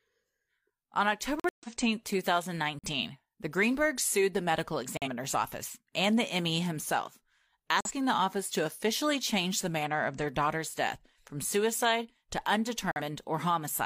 On October fifteenth, 2019, the Greenbergs sued the medical examiner's office and the ME himself, asking the office to officially change the manner of their daughter's death from suicide to undetermined or homicide,